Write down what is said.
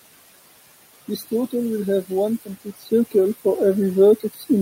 This total will have one complete circle for every vertex in